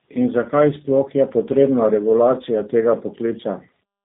In zakaj sploh je potrebna regulacija tega poklica?